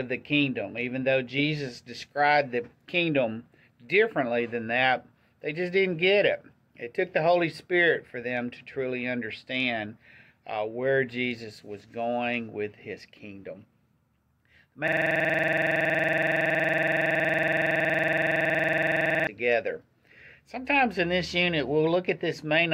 of the kingdom. Even though Jesus described the kingdom differently than that, they just didn't get it. It took the Holy Spirit for them to truly understand uh, where Jesus was going with his kingdom. The main together. Sometimes in this unit, we'll look at this main